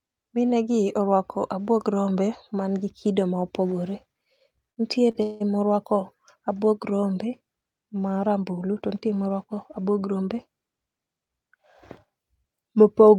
.Mine gi orwako abuog rombe man gi kido ma opogore. Ntiere ma orwako abuog rombe marambulu to ntie morwako abuog rombe mopogore